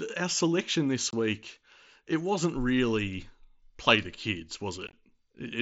our selection this week, it wasn't really play the kids, was it? It,